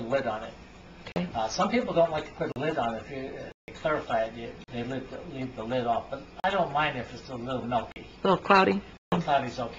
a lid on it. Okay. Uh, Some people don't like to put lid on it, if you- clarify it, you- they leave the- leave the lid off, but I don't mind if it's a little milky. A little cloudy? little mm. is okay